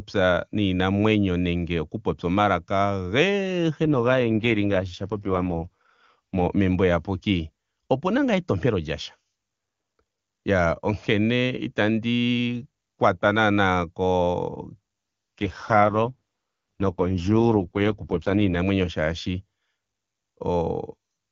popya niinamwenyo nenge oku popya omalaka agehe nogaayengeli ngaashi sha popiwa mo- membo eyapuki. opena ngaa etompelo lyasha. Iyaa onkene itandi kwatwa naana ko- kehalo nokondjuulukwe yoku popya niinamwenyo molwaashoka o-